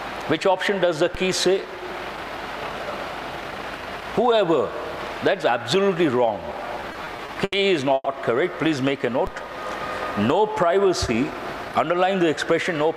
Which option does the key say? Whoever. That's absolutely wrong. Key is not correct. Please make a note. No privacy. Underline the expression no